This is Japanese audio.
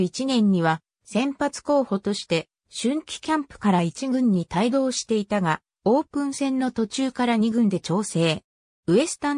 年には先発候補として春季キャンプから1軍に帯同していたが、オープン戦の途中から2軍で調整。ウエスタン